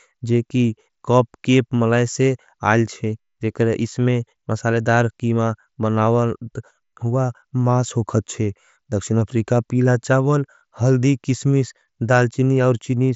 जेकी कॉप Cape Malay से आल छे जेकर इसमें। मसाले दार कीमा बनावा हुआ मास हो खचे दक्षिन। अफ्रिका पीला चावल, हलदी, किसमिष दाल। चीनी और चीनी